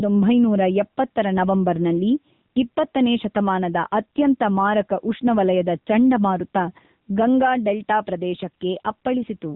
ಒಂಬೈನೂರ ಎಪ್ಪತ್ತರ ನವೆಂಬರ್‌ನಲ್ಲಿ, ಇಪ್ಪತ್ತನೇ ಶತಮಾನದ ಅತ್ಯಂತ ಮಾರಕ ಉಷ್ಣವಲಯದ ಚಂಡಮಾರುತ ಗಂಗಾ ಡೆಲ್ಟಾ ಪ್ರದೇಶಕ್ಕೆ ಅಪ್ಪಳಿಸಿತು.